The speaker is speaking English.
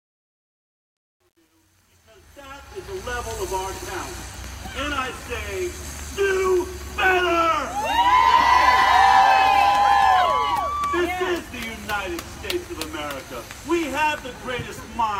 best our scientists can do because that is the level of our town. And I say, do better! This is the United States of America. We have the greatest minds